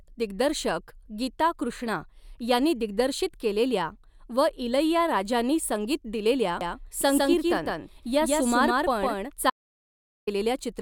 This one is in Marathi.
दिग्दर्शक गीता कृष्णा यांनी दिग्दर्शित केलेल्या व इलैयाराजांनी संगीत दिलेल्या 'संकीर्तन' या सुमार पण केलेल्या